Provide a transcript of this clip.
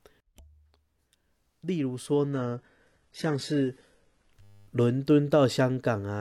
例如说呢，像是伦敦到香港啊，